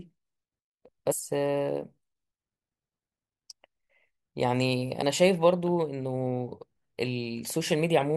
بس يعني انا شايف برضو انه السوشيال ميديا عموما